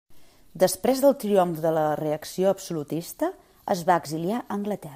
Després del triomf de la reacció absolutista, es va exiliar a Anglaterra.